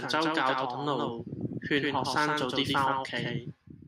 長洲教堂路勸學生早啲返屋企